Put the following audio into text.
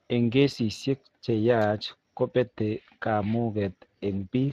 Eng' kesisiek cheyach kobete kamuuget eng' biik